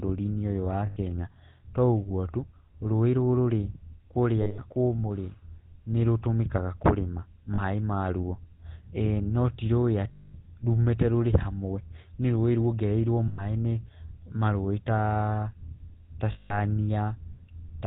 bũrũri-inĩ ũyũ nwa Kenya. To ũguo tu rũĩ rũrũrĩ kũrĩa kũmũ rĩ nĩ rũtũmĩkaga kũrĩ maaĩ ma ruo. ĩĩ no ti rũĩ rumĩte handũ hamwe nĩ rũĩ ryuongereirwo maaĩ nĩ marũĩ ta Chania